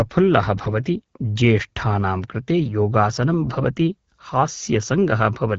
प्रफुल्लः भवति ज्येष्ठानां कृते योगासनं भवति हास्यसङ्गः भवति